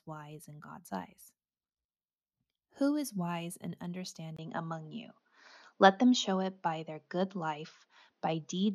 wise in God's eyes. Who is wise and understanding among you? Let them show it by their good life, by deeds